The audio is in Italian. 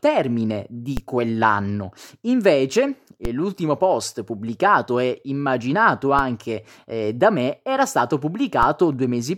termine di quell'anno. Invece eh, l'ultimo post pubblicato e immaginato anche eh, da me era stato pubblicato due mesi